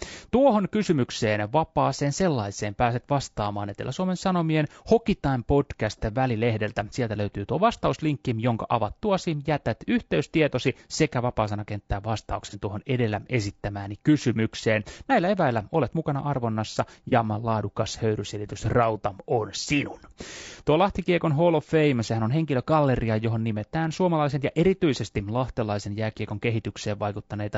Tuohon kysymykseen vapaaseen sellaiseen pääset vastaamaan Etelä-Suomen Sanomien Hokitain podcast välilehdeltä. Sieltä löytyy tuo vastauslinkki, jonka avattuasi jätät yhteystietosi sekä vapaasanakenttään vastauksen tuohon edellä esittämääni kysymykseen. Näillä eväillä olet mukana arvonnassa ja laadukas höyryselitys rauta on sinun. Tuo Lahtikiekon Hall of Fame, sehän on henkilökalleria, johon nimetään suomalaisen ja eri erityisesti lahtelaisen jääkiekon kehitykseen vaikuttaneita